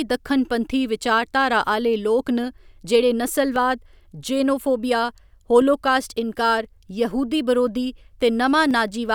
दक्खनपंथी विचारधारा आह्‌‌‌ले लोक न जेह्‌‌ड़े नस्लवाद, जेनोफोबिया, होलोकास्ट इनकार, यहूदी बरोधी ते नमां नाजीवाद